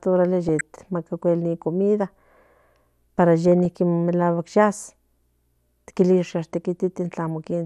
ye maca ni comida para yaas melacuatl